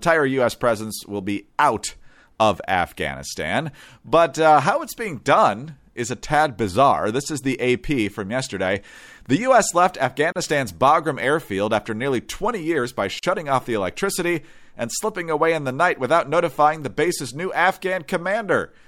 entire U.S. presence will be out of Afghanistan. But uh, how it's being done is a tad bizarre. This is the AP from yesterday. The U.S. left Afghanistan's Bagram airfield after nearly 20 years by shutting off the electricity and slipping away in the night without notifying the base's new Afghan commander